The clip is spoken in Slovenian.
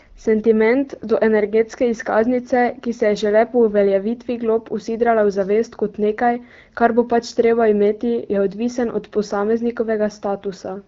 Sentiment do energetske izkaznice, ki se je šele po uveljavitvi glob usidrala v zavest kot nekaj, kar bo pač treba imeti, je odvisen od posameznikovega statusa.